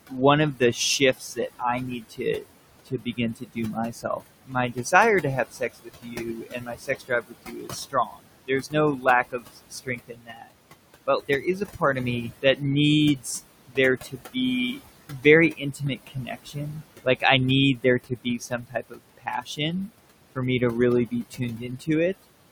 one of the shifts that i need to to begin to do myself. My desire to have sex with you and my sex drive with you is strong. There's no lack of strength in that. But there is a part of me that needs there to be very intimate connection. Like I need there to be some type of passion for me to really be tuned into it.